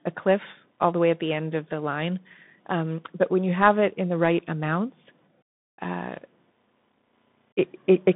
a cliff all the way at the end of the line. Um, but when you have it in the right amounts, uh, it, it, it